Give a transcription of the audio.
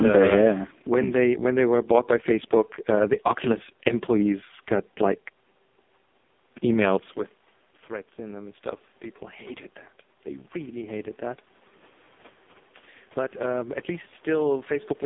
remember, uh, yeah. When they when they were bought by Facebook, uh, the Oculus employees got like emails with threats in them and stuff. People hated that. They really hated that. But um, at least still, Facebook